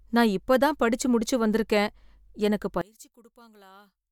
நான் இப்பதான் படிச்சு முடிச்சு வந்திருக்கேன், எனக்கு பயிற்சி குடுப்பாங்களா.